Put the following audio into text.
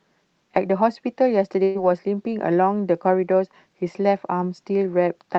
at the hospital yesterday he was limping along the corridors his left arm still wrapped